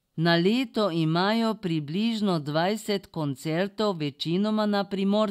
Na leto imajo približno dvajset koncertov, večinoma na